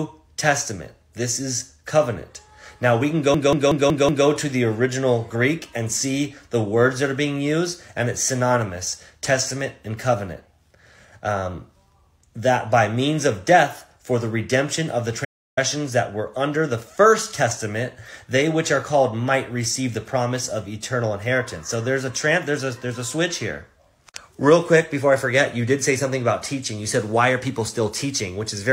Testament. This is covenant. Now we can go to the original Greek and see the words that are being used, and it's synonymous testament and covenant. Um, that by means of death, for the redemption of the transgressions that were under the first testament, they which are called might receive the promise of eternal inheritance. So there's a tramp, there's a there's a switch here. Real quick before I forget, you did say something about teaching. You said why are people still teaching, which is